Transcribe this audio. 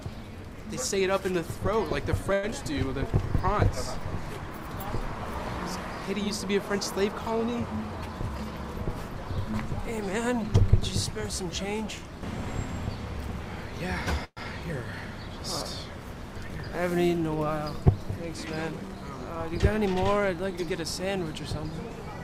They say it up in the throat like the French do with the Haiti used to be a French slave colony. Hey, man, could you spare some change? Yeah, here. Just... Oh. I haven't eaten in a while. Thanks, man. Uh, you got any more? I'd like to get a sandwich or something.